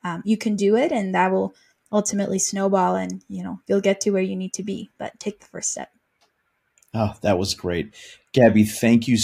um, you can do it and that will ultimately snowball and you know you'll get to where you need to be but take the first step Oh, that was great. Gabby, thank you